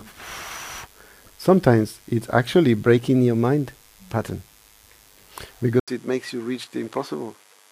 Sometimes it's actually breaking your mind pattern because it makes you reach the impossible.